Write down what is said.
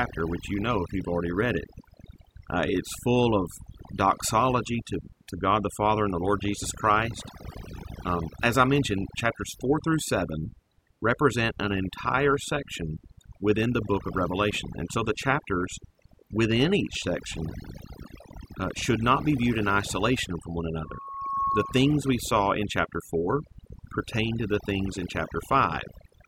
chapter, which you know if you've already read it. Uh, it's full of doxology to, to God the Father and the Lord Jesus Christ. Um, as I mentioned, chapters 4 through 7 represent an entire section within the book of Revelation. And so the chapters within each section uh, should not be viewed in isolation from one another. The things we saw in chapter 4 pertain to the things in chapter 5.